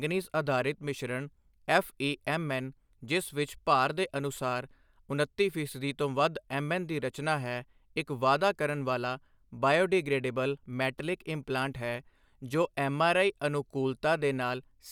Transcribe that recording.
manganese ਅਧਾਰਿਤ ਮਿਸ਼ਰਣ FE MN ਜਿਸ ਵਿੱਚ ਭਾਰ ਦੇ ਅਨੁਸਾਰ ਉਨੱਤੀ ਫ਼ੀਸਦੀ ਤੋਂ ਵੱਧ ਐੱਮਐੱਨ ਦੀ ਰਚਨਾ ਹੈ ਇੱਕ ਵਾਅਦਾ ਕਰਨ ਵਾਲਾ ਬਾਇਓਡੀਗ੍ਰੇਡੇਬਲ ਮੈਟਲਿਕ ਇੰਪਲਾਂਟ ਹੈ ਜੋ ਐੱਮਆਰਆਈ ਅਨੁਕੂਲਤਾ ਦੇ ਨਾਲ